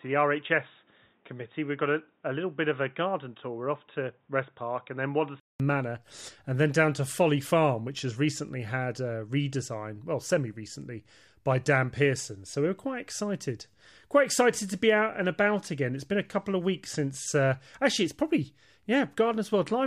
the RHS committee. We've got a, a, little bit of a garden tour. We're off to Wrest Park and then Waddesdon Manor and then down to Folly Farm, which has recently had a redesign, well, semi recently, by Dan Pearson. So we were quite excited, quite excited to be out and about again. It's been a couple of weeks since. Uh, actually, it's probably yeah. Gardeners World Live